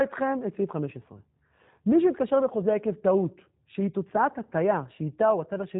אתכם את סעיף 15. מי שהתקשר בחוזה עקב טעות, שהיא תוצאת הטעיה, שאיתה או הצד השני